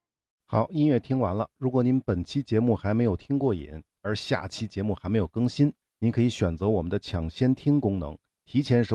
好，音乐听完了。如果您本期节目还没有听过瘾，而下期节目还没有更新，您可以选择我们的抢先听功能，提前收